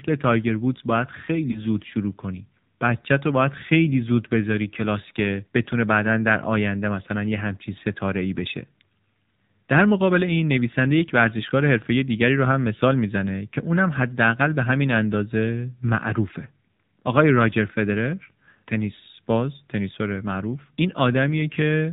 تایگر وودز باید خیلی زود شروع کنی بچه تو باید خیلی زود بذاری کلاس که بتونه بعدا در آینده مثلا یه همچین ستاره ای بشه در مقابل این نویسنده یک ورزشکار حرفه دیگری رو هم مثال میزنه که اونم حداقل به همین اندازه معروفه آقای راجر فدرر تنیس باز تنیسور معروف این آدمیه که